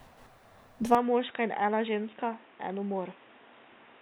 Dva moška in ena ženska, en umor.